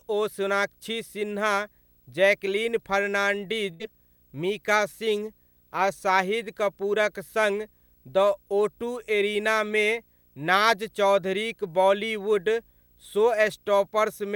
ओ Sonakshi Sinha, Jacqueline Fernandez, Mika Singh आ शाहिद कपूरक सङ्ग द ओटू एरिनामे नाज चौधरीक बॉलीवुड शोस्टॉपर्समे